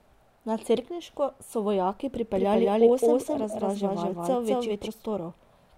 Na Cerkniško so vojaki pripeljali osem razvlaževalcev večjih prostorov.